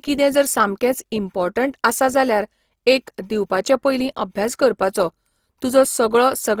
किदें जर सामकेंच इंपोर्टंट आसा जाल्यार एक दिवपाचे पयली अभ्यास करपाचो तुजो सगळो सगळें